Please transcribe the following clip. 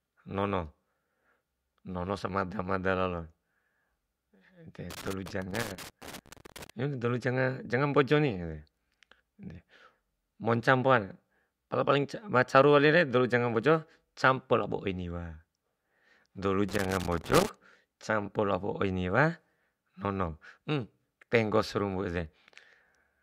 nono nono samada mada lalonya dolu janga dulu janga, janga mbojo ni monca mpoan. Pala paling ma caru walire dolu janga mbojo campo labo oi niwani, dulo janga mbojo campo labo oi niwa nono, emm tenggo sarumbu ede,